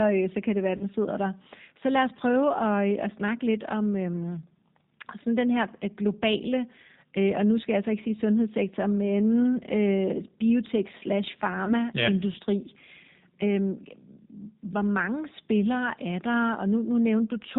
øh, så kan det være, at sidder der. Så lad os prøve at, øh, at snakke lidt om øhm, sådan den her øh, globale Øh, og nu skal jeg altså ikke sige sundhedssektor, men øh, biotech slash industri. Ja. Øhm, hvor mange spillere er der? Og nu, nu nævnte du